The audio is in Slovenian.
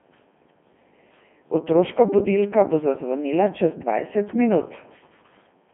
Otroška budilka bo zvonila čez dvajset minut.